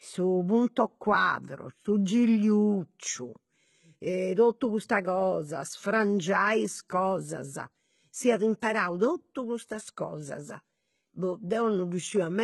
su punto quadro, su gigliuciu, totu custa cosa, sfrangiai is cosas. Siat imparau totus custas cosas. Deu non ddu sciu a mei